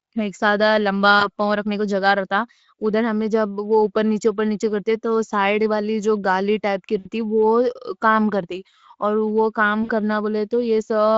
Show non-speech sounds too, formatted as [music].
سادہ لمبا [hesitation] پاؤں۔ رکھنے کو جگہ رہتا ہے ادھر ہمیں جب وہ اوپر نیچے اوپر نیچے۔ رکھتے ہیں تو سائیڈ والی جو گالی ٹائپ کی رہتی وہ کام کرتی۔ ہیں اور وہ کام کرنا بولے تو یہ سب